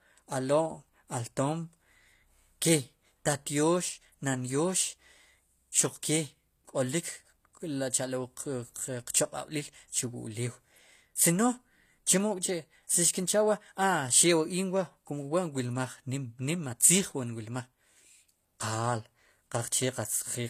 alo'm altom ke tata yoox nanyoox xuq kee k'olik cha'lo qchoq'ab'liil chu wu ulew sino chemo k'chi' xkincha'wa xeew wu in wa' kum wa inwilmaj nim nima tziij wa inwilmaj qaal qaqche qatz